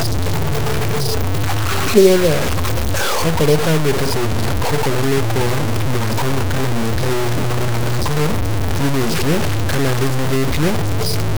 nĩgetha nĩgetha okorwo bangĩte kũiga okorwo nĩ kwa mwaka ũmwe kana mĩaka igana ũna ngakorwo nginyĩtie kana hingithĩtie